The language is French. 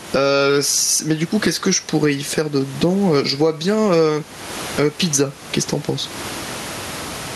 Euh, c- mais du coup, qu'est-ce que je pourrais y faire dedans? Euh, Je vois bien. euh, Euh, pizza, qu'est-ce que t'en penses?